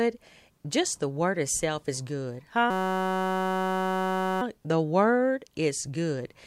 just the word itself is good, huh? The word is good,